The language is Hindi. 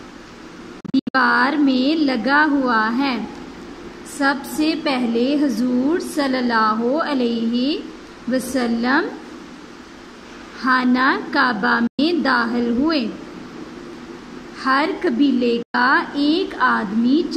दीवार में लगा हुआ है सबसे पहले हजूर सल्लल्लाहु अलैहि वसल्लम हाना काबा में दाखिल हुए हर कबीले का एक आदमी